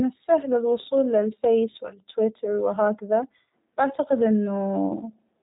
السهل الوصول للفيس والتويتر وهكذا ، بعتقد إنه